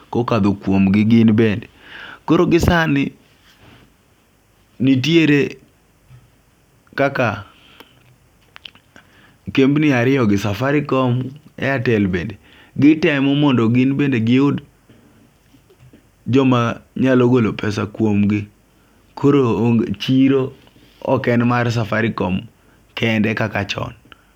kokadho kuomgi gin bende. Koro gisani nitiere kaka kembni ariyo gi safarikom airtel bende ,gitemo mondo gin bende giyud joma nyalo golo pesa kuom gi koro o chiro ok ne mana mar safarikom kende kaka chon.